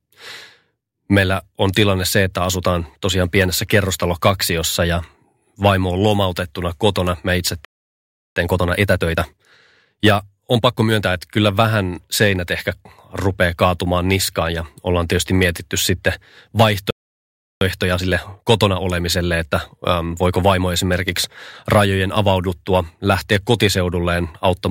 Meillä on tilanne se, että asutaan tosiaan pienessä kerrostalo-kaksiossa ja vaimo on lomautettuna kotona. Mä itse teen kotona etätöitä. Ja on pakko myöntää, että kyllä vähän seinät ehkä rupeaa kaatumaan niskaan ja ollaan tietysti mietitty sitten vaihtoehtoja sille kotona olemiselle, että äm, voiko vaimo esimerkiksi rajojen avauduttua lähteä kotiseudulleen auttamaan